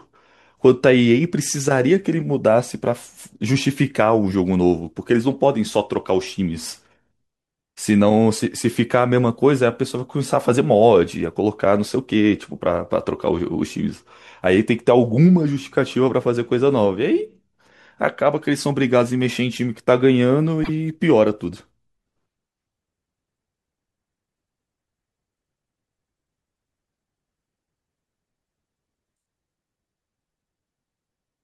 quanto a EA precisaria que ele mudasse pra f- justificar o jogo novo, porque eles não podem só trocar os times. Senão, se, se ficar a mesma coisa, a pessoa vai começar a fazer mod, a colocar não sei o que tipo, pra, pra trocar os, os times. Aí tem que ter alguma justificativa pra fazer coisa nova. E aí acaba que eles são obrigados a mexer em time que tá ganhando e piora tudo.